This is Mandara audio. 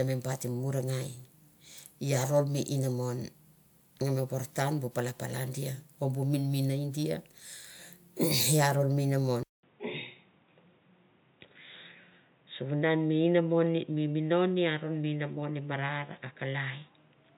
me bait murangai i aron mi inamon nge me vorotan bu pala dia o bu min min dia i aron mi inamon sivunan mi inamon. mi minaon i aron mi inamon i marmar a kalai